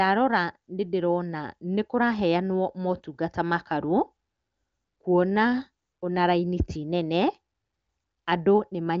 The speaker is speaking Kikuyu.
ndarora nĩ ndĩrona nĩ kũraheanwo motungata makaru, kuona ona raini tĩ nene, andũ nĩ